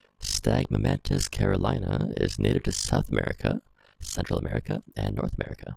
"Stagmomantis carolina" is native to South America, Central America and North America.